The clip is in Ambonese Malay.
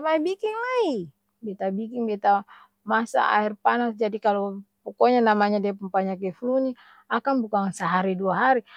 bae baiking lai! Beta biking, beta masa aer panas jadi kalo poko nya namanya dia pung panyaki flu ni, akang bukang sahari dua hari,